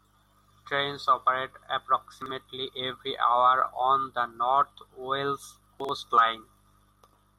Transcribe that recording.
Trains operate approximately every hour on the North Wales Coast Line.